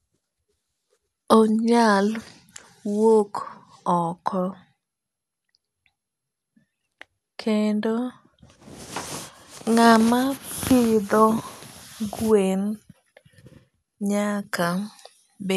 onyal wuok oko. Kendo ng'ama pidho gwen nyaka